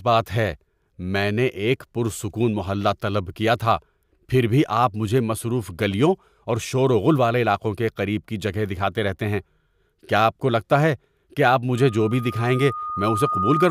بات ہے۔ میں نے ایک پرسکون محلہ طلب کیا تھا، پھر بھی آپ مجھے مصروف گلیوں اور شور و غل والے علاقوں کے قریب کی جگہیں دکھاتے رہتے ہیں۔ کیا آپ کو لگتا ہے کہ آپ مجھے جو بھی دکھائیں گے میں اسے قبول کر